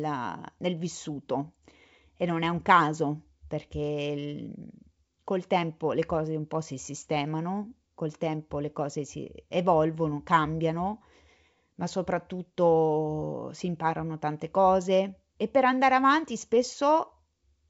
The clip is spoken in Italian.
nel vissuto e non è un caso perché il, col tempo le cose un po' si sistemano, col tempo le cose si evolvono, cambiano, ma soprattutto si imparano tante cose e per andare avanti spesso